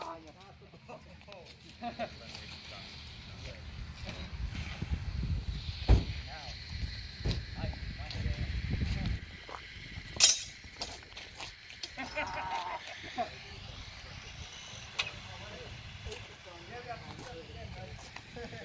yeah.